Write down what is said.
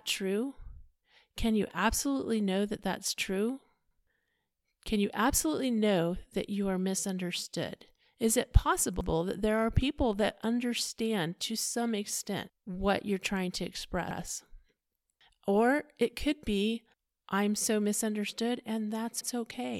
true? Can you absolutely know that that's true? Can you absolutely know that you are misunderstood? Is it possible that there are people that understand to some extent what you're trying to express? Or it could be, I'm so misunderstood, and that's okay.